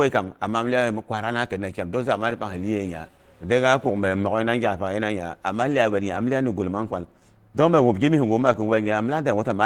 kam ama am iyai wei mi kwarak na kina kyam. Dong zamani pang hi liye nya, dong ga kuk me mwoghei na gyan pang liye nya. Ama iyan wed'itnya am iyai wyeit gul mang kwal, dong me wop gimmi ngwu ma kin wuei nya am lak da yegu ta maa